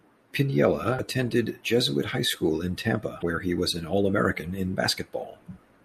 Piniella attended Jesuit High School in Tampa, where he was an All-American in basketball.